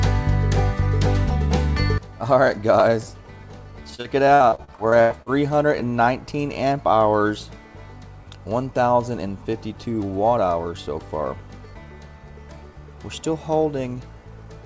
All right, guys, check it out. We're at 319 amp hours, 1,052 watt hours so far. We're still holding